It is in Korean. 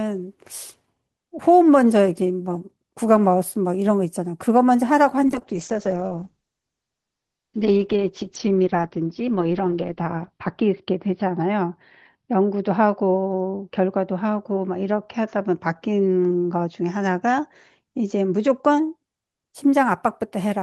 호흡 먼저 이게 막 구강 마우스 막 이런 거 있잖아. 그거 먼저 하라고 한 적도 있어서요. 근데 이게 지침이라든지 뭐 이런 게 다 바뀌게 되잖아요. 연구도 하고 결과도 하고 막 이렇게 하다 보면 바뀐 거 중에 하나가 이제 무조건 심장 압박부터 해라.